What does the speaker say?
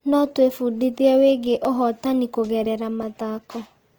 No twĩbundithie wĩgiĩ ũhotani kũgerera mathako.